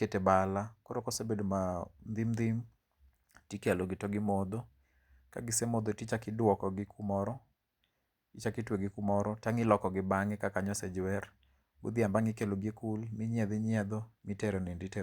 tikete bala. Koro kosebedo ma ndhm ndhim, tikelogi to gimodho. Ka gisemodho to ichak iduokogi kumoro, ichak itwe gi kumoro to ang' ilokogi bang'e ka kanyo osejuer. Godhiambo ang' ikelohgi ne kul, minyiedho inyiedho, mitero nindo , itero